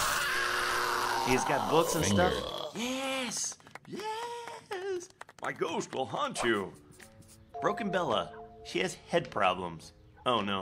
He's got books and stuff. Yes, yes. My ghost will haunt you. Broken Bella. She has head problems. Oh no.